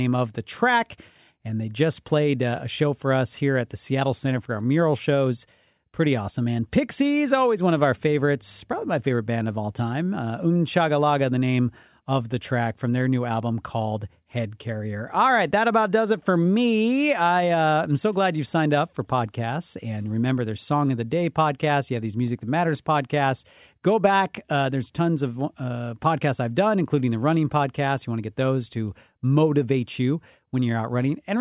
name of the track. And they just played uh, a show for us here at the Seattle Center for our mural shows. Pretty awesome, man. Pixies, always one of our favorites, probably my favorite band of all time. Uh, Unchagalaga, the name of the track from their new album called Head Carrier. All right, that about does it for me. I uh, am so glad you've signed up for podcasts. And remember, there's Song of the Day podcast. You have these Music That Matters podcasts. Go back. Uh, there's tons of uh, podcasts I've done, including the running podcast. You want to get those to motivate you when you're out running. And